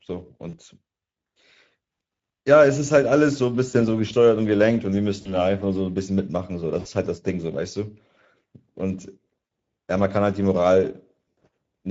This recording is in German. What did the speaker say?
So. Und ja, es ist halt alles so ein bisschen so gesteuert und gelenkt und wir müssen einfach nur so ein bisschen mitmachen. So. Das ist halt das Ding, so, weißt du? Und ja, man kann halt die Moral